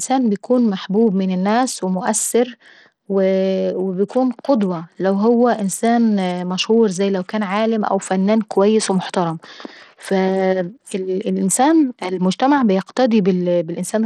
بيكون محبوب من الناس ومؤثر وبيكون قدوة لو هو انسان ومشهور زي لو كان عالم او فنان قدوة ومحترم فالانسان المجتمع بيقتدي بالمجتمع